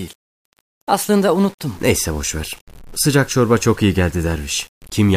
değil. Aslında unuttum. Neyse boşver. Sıcak çorba çok iyi geldi derviş. Kim